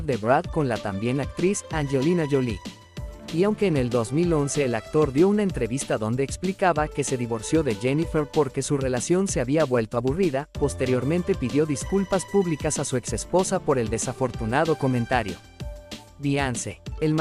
de Brad con la también actriz Angelina Jolie. Y aunque en el 2011 el actor dio una entrevista donde explicaba que se divorció de Jennifer porque su relación se había vuelto aburrida, posteriormente pidió disculpas públicas a su exesposa por el desafortunado comentario. Beyoncé. El